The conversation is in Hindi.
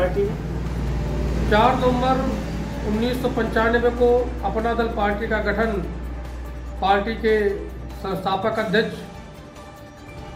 पार्टी चार नवंबर उन्नीस को अपना दल पार्टी का गठन पार्टी के संस्थापक अध्यक्ष